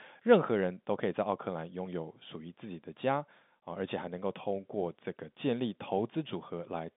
任何人都可以在奥克兰拥有属于自己的家。啊，而且还能够通过这个建立投资组合来